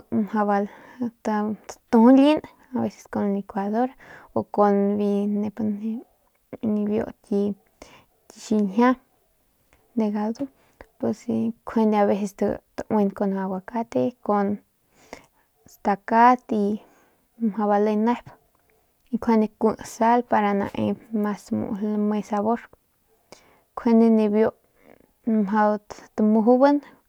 mjau tatujulin aveces kun licuadora o aveces kun biu nep njeu nibiu ki xiljia de gadu pues aveces tauin kun aguacate con stakat y mjau bale nep y njuande kui sal pa nae mas lame sabor njuande nibiu mjau tamujuban